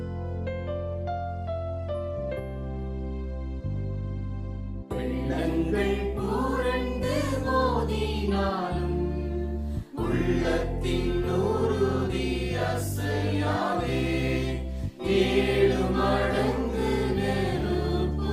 கண்கள் பூரண்டு மோதினாலும் உள்ளத்தின் நூறுதி அசையாதே ஏழு மடங்கு நெருப்பு